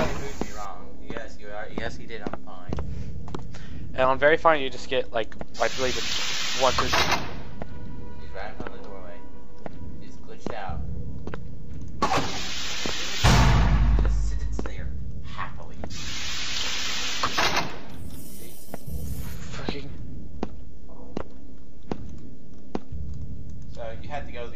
You Yes, you are. Yes, he did. I'm fine. And on very fine, you just get like I believe it's one. He's right in front of the doorway. He's glitched out.